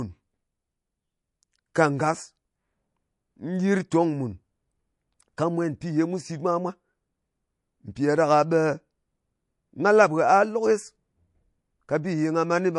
mùn ka ngas. Nyi ɗir tong mùn ka mwen pi ye mu sìt mwa mwā. Mpì ɗa ɗak-a ɓe nga lap ngha a lokes ka bi ye nga mnai, ɓe